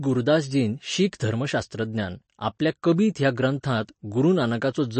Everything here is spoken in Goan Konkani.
गुरदासजीन, शीख धर्मशास्त्रज्ञान, आपल्या 'कबीत' ह्या ग्रंथांत गुरू नानकाचो